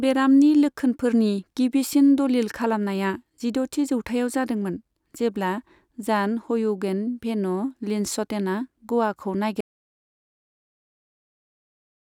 बेरामनि लोक्षोनफोरनि गिबिसिन दलिल खालामनाया जिद'थि जौथाइआव जादोंमोन जेब्ला जान हयुगेन भेन लिन्सच'टेना गोवाखौ नागिरनाय लिरदोंमोन।